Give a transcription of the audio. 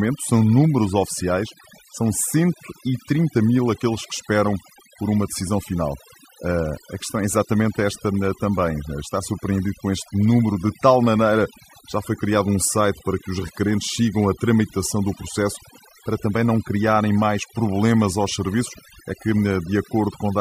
momento, são números oficiais são 130 mil aqueles que esperam por uma decisão final. Uh, a questão é exatamente esta né, também. Está surpreendido com este número de tal maneira que já foi criado um site para que os requerentes sigam a tramitação do processo para também não criarem mais problemas aos serviços. É que, né, de acordo com